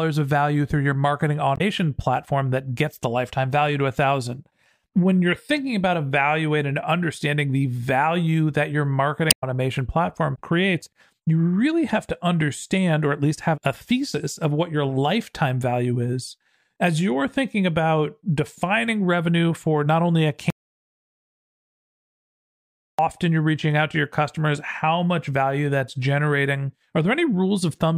of value through your marketing automation platform that gets the lifetime value to a thousand. When you're thinking about evaluating and understanding the value that your marketing automation platform creates, you really have to understand or at least have a thesis of what your lifetime value is as you're thinking about defining revenue for not only a often you're reaching out to your customers, how much value that's generating, are there any rules of thumbs